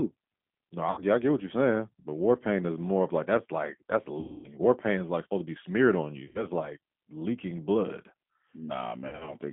No, I, get what you're saying, but war paint is more of like that's like that's leaking. War paint is like supposed to be smeared on you. like leaking blood. Nah, man, I don't think